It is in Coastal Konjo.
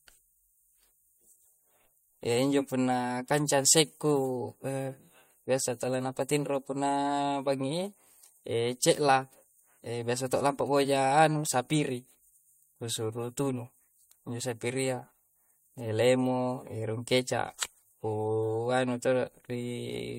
injo punna kanca sekku biasa talana patindro punnaa bangi'i ce'la. biasa tolampo bua ja sapiri, kusuru tunu. Injo sapiriya, lemo rungkeca anu to ri'